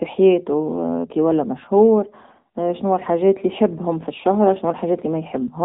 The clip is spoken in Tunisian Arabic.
حياتو كي ولا مشهور، شنو هو الحاجات لي يحبهم في الشهر شنوا هو الحاجات لي ما يحبهمش،